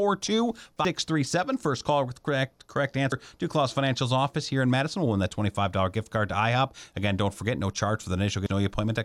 442 5637. First caller with correct, correct answer to Klaas Financial's office here in Madison will win that $25 gift card to IHOP. Again, don't forget, no charge for the initial get to know you appointment at